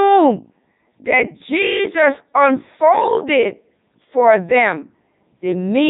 room that Jesus unfolded for them the